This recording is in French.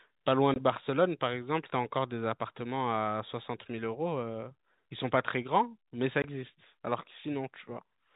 Pas loin de Barcelone, par exemple, t'as encore des appartements à soixante mille euros. euh. Ils sont pas très grands, mais ça existe. Alors qu'ici, non, tu vois.